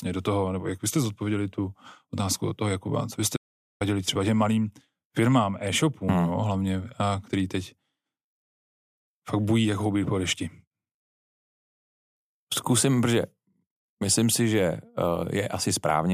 do toho, nebo jak byste zodpověděli tu otázku od toho Jakuba, co byste poradili třeba těm malým firmám, e-shopům, hmm. no, hlavně, a eh, který teď fakt bují jak houby po dešti. Zkusím, protože myslím si, že eh, je asi správně,